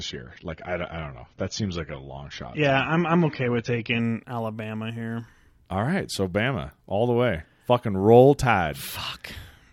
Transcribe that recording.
this year. Like, I, I don't know. That seems like a long shot. Yeah, I'm I'm okay with taking Alabama here. All right, so Bama all the way. Fucking roll tide. Fuck.